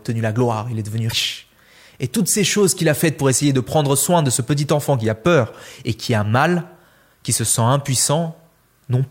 obtenu la gloire, il est devenu riche. Et toutes ces choses qu'il a faites pour essayer de prendre soin de ce petit enfant qui a peur et qui a mal, qui se sent impuissant, n'ont